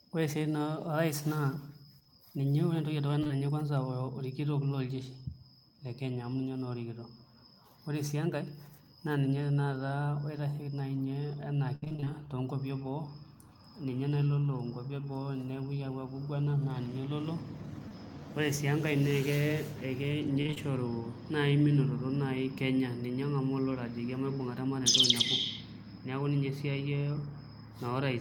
Ore siatin o rais naa ninye ore entoki edukuya naa ninye kwanza olkitok loljeshi lekenya amu ninye naa orikito ore sii enkae naa ninye nai tenakata oitasheiki nai inye enaa Kenya toonkuapi eboo ninye nai lolo inkuapi eboo tenepuie aiguana naa ninye lolo ore sii enkae naa ninye oshoru nai minototo nai Kenya ninye ongaamaa olorere ajoki maipungata mataa entoki nabo neeku ninye naa esiae orais